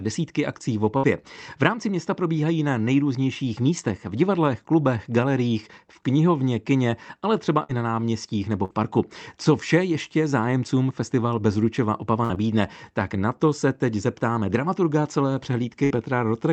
desítky akcí v Opavě. V rámci města probíhají na nejrůznějších místech, v divadlech, klubech, galeriích, v knihovně, kině, ale třeba i na náměstích nebo v parku. Co vše ještě zájemcům festival Bezručová Opava nabídne, tak na to se teď zeptáme dramaturga celé přehlídky Petra